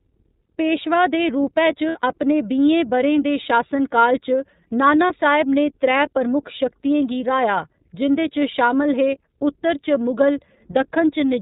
पेशवा दे रूपै च अपने बीहें ब'रें दे शासनकाल च, नानासाहेब ने त्रै प्रमुख शक्तियें गी र्‌हाया जिं'दे च शामल हे उत्तर च मुगल, दक्खन च